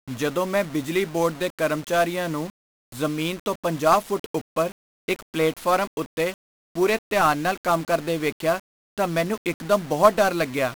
ਜਦੋਂ ਮੈਂ ਬਿਜਲੀ ਬੋਰਡ ਦੇ ਕਰਮਚਾਰੀਆਂ ਨੂੰ ਜ਼ਮੀਨ ਤੋਂ ਪੰਜਾਹ ਫੁੱਟ ਉੱਪਰ ਇੱਕ ਪਲੇਟਫਾਰਮ ਉੱਤੇ ਪੂਰੇ ਧਿਆਨ ਨਾਲ ਕੰਮ ਕਰਦੇ ਵੇਖਿਆ ਤਾਂ ਮੈਨੂੰ ਇੱਕ ਦਮ ਬਹੁਤ ਡਰ ਲੱਗਿਆ